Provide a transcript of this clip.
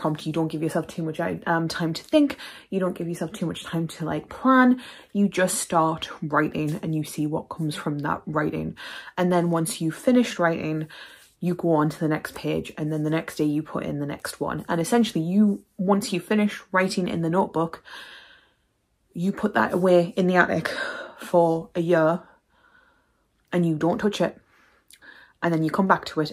prompt. You don't give yourself too much um, time to think. You don't give yourself too much time to like plan. You just start writing and you see what comes from that writing. And then once you've finished writing, you go on to the next page and then the next day you put in the next one. And essentially you, once you finish writing in the notebook, you put that away in the attic for a year and you don't touch it. And then you come back to it